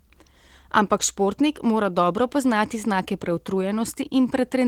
Ampak športnik mora dobro poznati znake preutrujenosti in